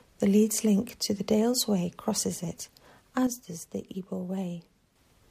The Leeds link to the Dales Way crosses it, as does the Ebor Way.